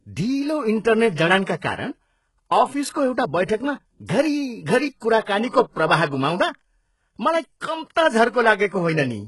ढिलो इन्टरनेट जडानका कारण अफिसको एउटा बैठकमा घरी घरी कुराकानीको प्रवाह गुमाउँदा मलाई कम ता झर्को लागेको होइन नि।